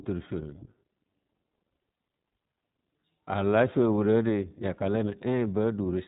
wutur china, a hah chuwa wurade a ba mara eh ba dure